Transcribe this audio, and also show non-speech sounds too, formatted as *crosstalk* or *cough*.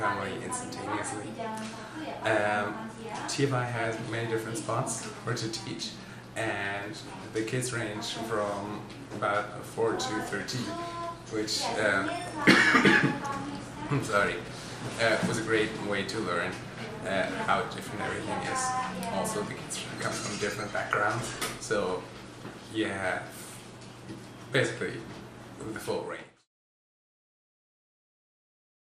family instantaneously. Um, Shiva has many different spots where to teach, and the kids range from about 4 to 13, which, uh, *coughs* I'm sorry, uh, was a great way to learn uh, how different everything is. Also, the kids come from different backgrounds, so yeah, basically the full range of what is possible.